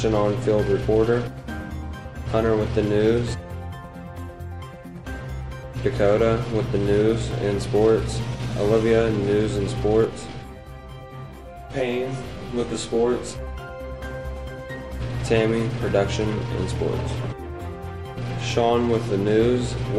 on field reporter, Hunter with the news. Dakota with the news and sports, Olivia, news and sports, Payne with the sports, Tammy, production and sports, Sean with the news,